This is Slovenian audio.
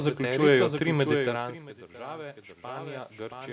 Deseterico zaključujejo tri mediteranske države Španija, Grčija